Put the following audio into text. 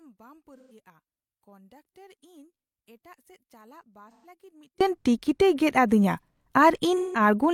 ᱵᱟᱢ ᱯᱟᱹᱛᱭᱟᱹᱜᱼᱟ ! ᱠᱚᱱᱰᱟᱠᱴᱚᱨ ᱤᱧ ᱮᱴᱟᱜ ᱥᱮᱫ ᱪᱟᱞᱟᱜ ᱵᱟᱥ ᱞᱟᱹᱜᱤᱫ ᱢᱤᱫᱴᱟᱝ ᱴᱤᱠᱤᱴᱮᱭ ᱜᱮᱫ ᱟᱹᱫᱤᱧᱟ, ᱟᱨ ᱤᱧ ᱟᱲᱜᱳᱱ